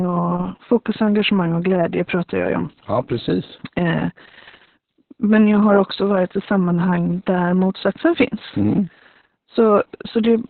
och fokus, engagemang och glädje pratar jag ju om. Ja, precis. Eh, men jag har också varit i sammanhang där motsatsen finns. Mm. Så, så det,